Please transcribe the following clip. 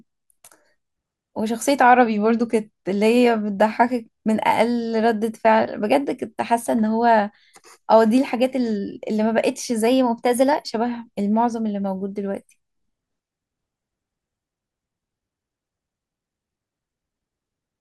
وشخصيه عربي برضو كانت اللي هي بتضحكك من اقل ردة فعل بجد كنت حاسه ان هو اه دي الحاجات ال- اللي ما بقتش زي مبتذله شبه المعظم اللي موجود دلوقتي